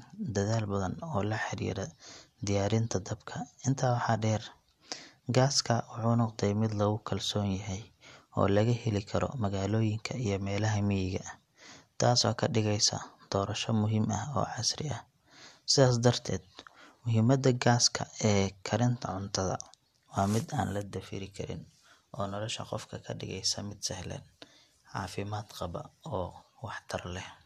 dadaal badan oo la xiriira diyaarinta dabka. Intaa waxaa dheer, gaaska wuxuu noqday mid lagu kalsoon yahay oo laga heli karo magaalooyinka iyo meelaha miyiga, taasoo ka dhigaysa doorasho muhiim ah oo casri ah. Sidaas darteed, muhiimadda gaaska ee karinta cuntada waa mid aan la dafiri karin oo nolosha qofka ka dhigaysa mid sahlan, caafimaad qaba oo waxtar leh.